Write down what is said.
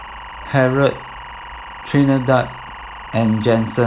Harold Trinidad and Jensen